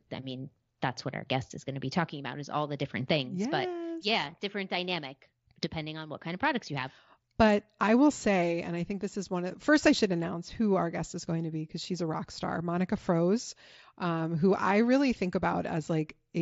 I mean, that's what our guest is going to be talking about is all the different things. Yes. But yeah, different dynamic depending on what kind of products you have. But I will say, and I think this is one of first I should announce who our guest is going to be because she's a rock star, Monica Froese, um, who I really think about as like a